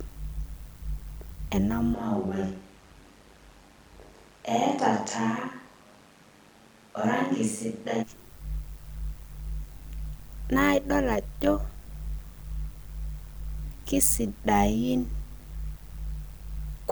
ena mayai. eeta taa oranki sidai. naa idol ajo kisidain